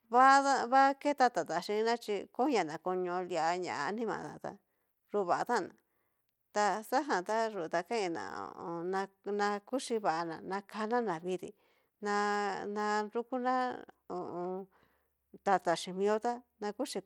va da va ke tata xhin'na chí konia na koño lia ñá animaná ta nruvatan ná ta xajantá yutakain ná ho o on. na nakuxhi vaná na kana navidii, na na nrukuná ho o on. tata xhi mió tá na kuxi